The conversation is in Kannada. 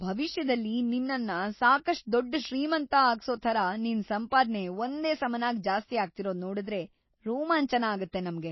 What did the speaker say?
ಭವಿಷ್ಯದಲ್ಲಿ ನಿನ್ನನ್ನ ಸಾಕಷ್ಟ್‌ ದೊಡ್ಡ್ ಶ್ರೀಮಂತ ಆಗ್ಸೋ ಥರ ನಿನ್ ಸಂಪಾದ್ನೆ ಒಂದೇ ಸಮನಾಗ್ ಜಾಸ್ತಿ ಆಗ್ತಿರೋದ್‌ ನೋಡುದ್ರೆ ರೋಮಾಂಚನ ಆಗತ್ತೆ ನಮ್ಗೆ.